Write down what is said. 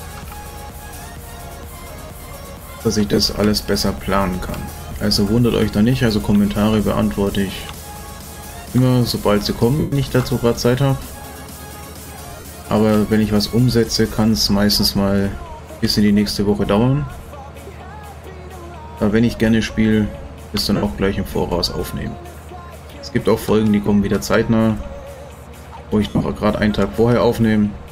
Dass ich das alles besser planen kann. Also wundert euch da nicht, also Kommentare beantworte ich immer, sobald sie kommen, wenn ich dazu gerade Zeit habe. Aber wenn ich was umsetze, kann es meistens mal bis in die nächste Woche dauern. Aber wenn ich gerne spiele, ist dann auch gleich im Voraus aufnehmen. Es gibt auch Folgen, die kommen wieder zeitnah, wo ich noch gerade einen Tag vorher aufnehme.